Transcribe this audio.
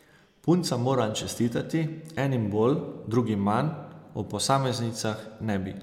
Puncam moram čestitati, enim bolj, drugim manj, o posameznicah ne bi.